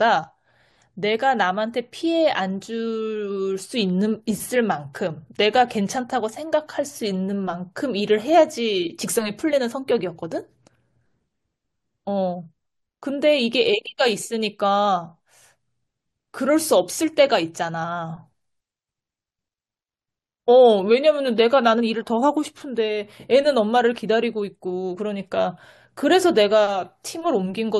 내가 남한테 피해 안 줄 수 있는 있을 만큼 내가 괜찮다고 생각할 수 있는 만큼 일을 해야지 직성이 풀리는 성격이었거든. 어. 근데 이게 아기가 있으니까 그럴 수 없을 때가 있잖아. 어, 왜냐면은 내가 나는 일을 더 하고 싶은데 애는 엄마를 기다리고 있고 그러니까 그래서 내가 팀을 옮긴